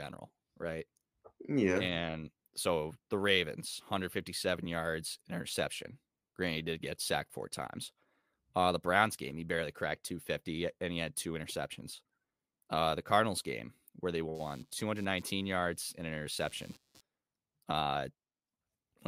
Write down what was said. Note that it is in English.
general, right? Yeah. And so the Ravens, 157 yards, interception. Granted, he did get sacked four times. Uh, the Browns game, he barely cracked 250 and he had two interceptions. Uh, the Cardinals game, where they won 219 yards and an interception. Uh, when